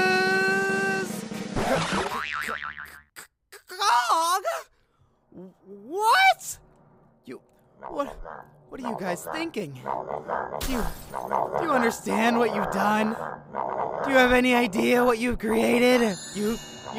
Cog? What? You. What? What are you guys thinking? Do you, do you understand what you've done? Do you have any idea what you've created? You